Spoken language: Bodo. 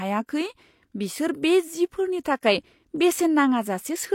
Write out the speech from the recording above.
हायाखै बिसोर बे जिफोरनि थाखाय बेसेन नाङाजासे